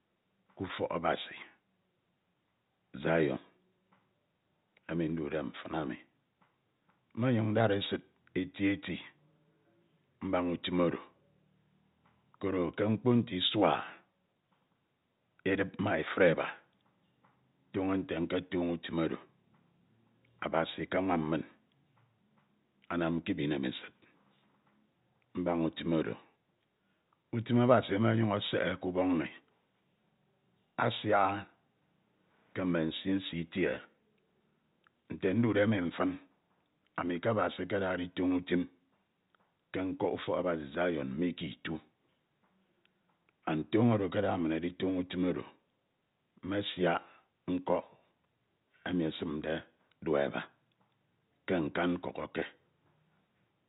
ke ufok Abasi zion enu ndude mfin ami, mmemyun ndare sid eti eti mbaña utim oro koro ke mkpo nte isua edip ma efudeba toño nte nketoño utim oro Abasi ke anwam mia anam nkip memesid mbaña utim oro. Utim Abasi emi onyun esekhe ke ubok inh, asiaha ke mme nsii nsii itie, nte ndude mi mfin ami ke Abasi akade editoño utim ke nkok ufok Abasi zion mi ke itu, toño oro akada mmeditoño utim oro, mmesiek nkok nkuk eke,